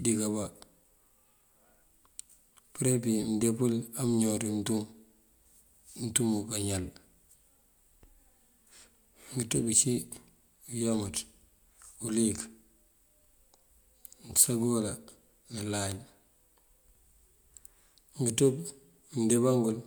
dí kawa. Përe pí mëndee pul amëñawaţ muntum, muntumu kañáal. Ngëţëb cí, uyámaţ, uliyëk, mënsobela ná láaj. Ngëţëb mëndee ngul